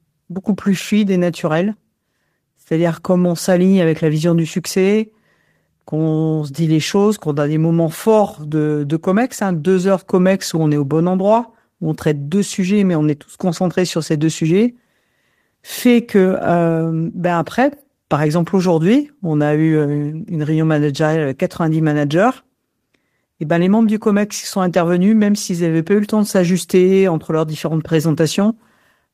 beaucoup plus fluide et naturel. C'est-à-dire comme on s'aligne avec la vision du succès, qu'on se dit les choses, qu'on a des moments forts de, COMEX, hein. deux heures COMEX où on est au bon endroit, où on traite deux sujets, mais on est tous concentrés sur ces deux sujets, fait que, euh, ben après, par exemple aujourd'hui, on a eu une, une réunion managériale avec 90 managers eh ben, les membres du COMEX qui sont intervenus, même s'ils n'avaient pas eu le temps de s'ajuster entre leurs différentes présentations,